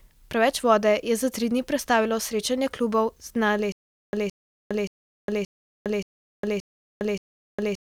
Preveč vode je za tri dni prestavilo srečanje klubov z dna